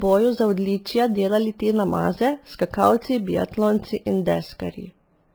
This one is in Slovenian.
boju za odličja delali Tina Maze, skakalci, biatlonci in deskarji.